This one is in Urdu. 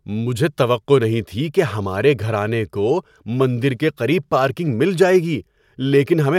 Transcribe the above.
مجھے توقع نہیں تھی کہ ہمارے گھرانے کو مندر کے قریب پارکنگ مل جائے گی لیکن ہمیں